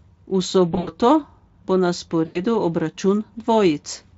V soboto bo na sporedu obračun dvojic.